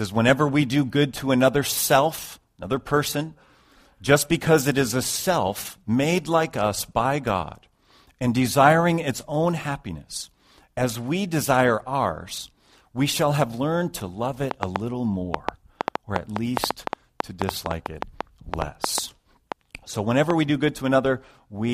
says, Whenever we do good to another self, another person, just because it is a self made like us by God and desiring its own happiness, as we desire ours, we shall have learned to love it a little more, or at least to dislike it less. So, whenever we do good to another, we